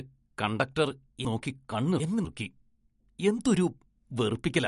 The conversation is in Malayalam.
കണ്ടക്ടര്‍ എന്നെ നോക്കി കണ്ണിറുക്കി. എന്തൊരു വെറുപ്പിക്കലാ